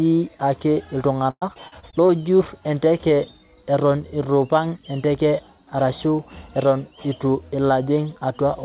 ake iltunganak loojur enteke eton eitu eping enteke orashua eton eitu elo ejing atua